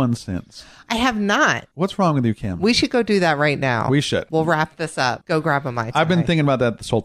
one since? I have not. What's wrong with you, Kim? We should go do that right now. We should. We'll wrap this up. Go grab a Mai Tai. I've been thinking about that this whole